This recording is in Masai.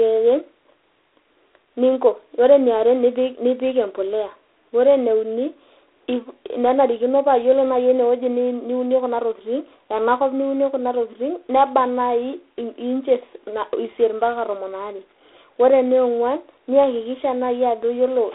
eniare, ninko, nipik empuliya, ore eneiuni, nenarikino paa ore naaji, niyieu niunie kuna tokitin, ena kop niunie kuna tokitin neba naai inches isiet mpaka tomon aare. ore eniong'uan niyakiksha naaji ajo, iyiolo,